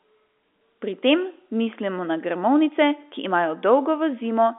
Pri tem mislimo na grmovnice, ki imajo dolgo v zimo